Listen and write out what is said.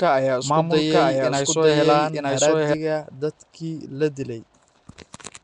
Maamulka ayaa isku dayaya in ay soo helaan haraadiga dadkii la dilay.